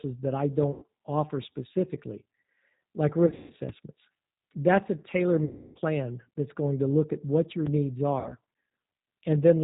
that I don't offer specifically, like risk assessments. That's a tailor plan that's going to look at what your needs are, and then